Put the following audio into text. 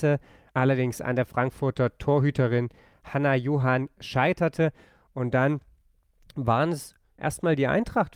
allerdings an der Frankfurter Torhüterin Hanna Johann scheiterte. Und dann waren es erstmal die